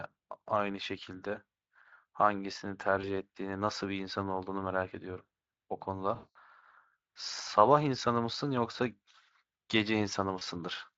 aynı şekilde hangisini tercih ettiğini, nasıl bir insan olduğunu merak ediyorum o konuda. Sabah insanı mısın yoksa gece insanı mısındır?